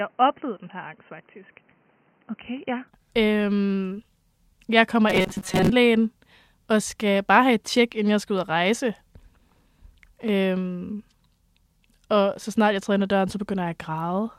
jeg oplevede den her angst faktisk. Okay, ja. Øhm, jeg kommer ind til tandlægen og skal bare have et tjek, inden jeg skal ud og rejse. Øhm, og så snart jeg træder ind ad døren, så begynder jeg at græde.